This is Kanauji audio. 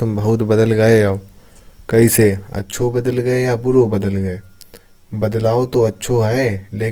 तुम बहुत बदल गए हो। कैसे अच्छे बदल गए या बुरे बदल गए बदलाव तो अच्छा है।